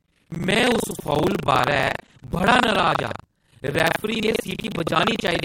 में उस फाउल बारै बड़ा नराज आं! रैफरी ने सीटी बजानी चाहिदी